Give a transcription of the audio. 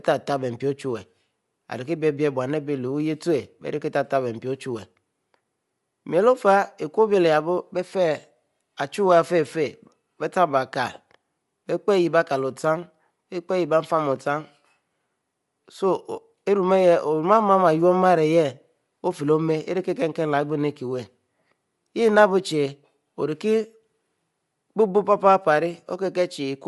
itep-tepb biempi ochuwue, ari ble-ble bum aribi lyieh wuute bie ari tep-tepb bie ochuwue, miel ofieh yah biefieh, ichuwue arififieh, bie chin bie kile bie pie ayeh biekile chin, bie pie ayie bie fimu ochin so iruieh om'a mammieh oyurro mu arieh ofieh leh omie arikieh-kinkinu leh ighinu ikieh wuie ori bububpiepie rie, kile chie